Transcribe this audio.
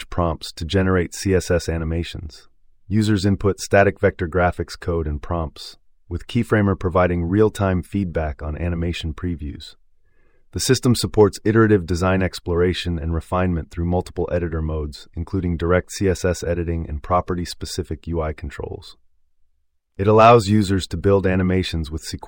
prompts to generate CSS animations. Users input static vector graphics code and prompts, with Keyframer providing real-time feedback on animation previews. The system supports iterative design exploration and refinement through multiple editor modes, including direct CSS editing and property-specific UI controls. It allows users to build animations with